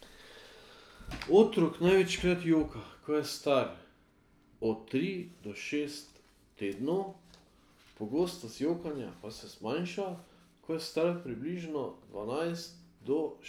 Otrok največkrat joka, ko je star od tri do šest tednov, pogostost jokanja pa se zmanjša, ko je star približno dvanajst do